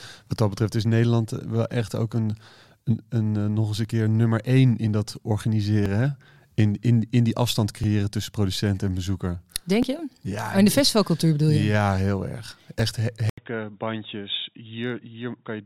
wat dat betreft is Nederland eh, wel echt ook een, een, een eh, nog eens een keer nummer één in dat organiseren. Hè? In, in, in die afstand creëren tussen producent en bezoeker. Denk je? Ja. Oh, in de festivalcultuur bedoel je? Ja, heel erg. Echt hekken, bandjes. Hier, hier kan je